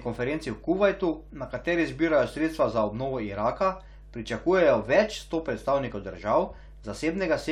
konferenci v Kuvajtu, na kateri zbirajo sredstva za obnovo Iraka, pričakujejo več sto predstavnikov držav, zasebnega